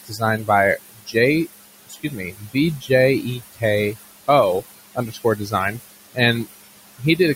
designed by J, excuse me, VJEKO underscore design. And he did a